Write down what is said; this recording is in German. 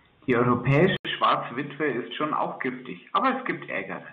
Die Europäische Schwarze Witwe ist schon auch giftig, aber es gibt ärgere.